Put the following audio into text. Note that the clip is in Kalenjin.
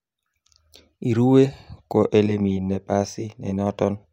Ireu ko elemi napasi ne noton